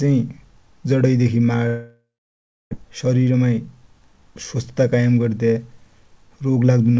चाइ जरै देखि मार्दया, सरिर माइ स्वोस्थता कायम गर्ने, रोग लाग्दु